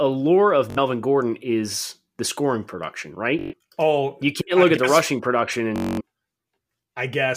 allure of Melvin Gordon is the scoring production, right? Oh, you can't look I at guess, the rushing production and. I guess